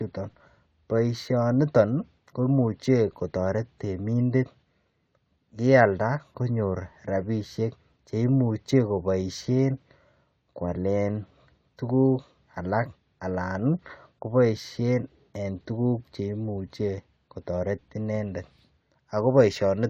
Boisionito koimuche kotoret temindet yealda konyor rapinik che imuche koboisien kwalen tuguk alak anan koboisien en tuguk che imuche kotaret inendet. Ago boisionito